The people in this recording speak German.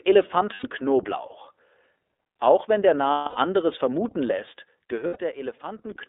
Elefantenknoblauch. Auch wenn der Name anderes vermuten lässt, gehört der Elefantenknoblauch